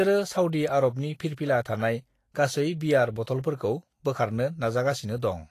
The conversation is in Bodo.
बिसोरो साउदी आरबनि फिरफिला थानाय गासै बियार बथलफोरखौ बोखारनो नाजागासिनो दं।